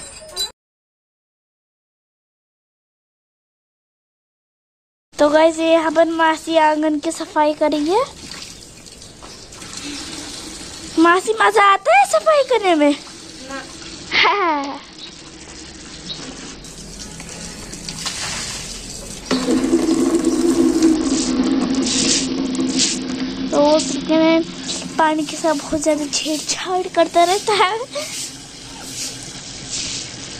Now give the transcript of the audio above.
तो गैस ये अपन मासी आंगन की सफाई करेंगे मासी मजा आता है सफाई करने में हाँ। तो पानी के साथ बहुत ज़्यादा छेड़छाड़ करता रहता है